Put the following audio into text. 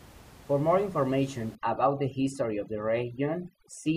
For more information about the history of the region, see